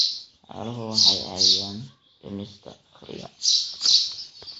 Xooluhu waxay caawiyaan dhimista faqriga.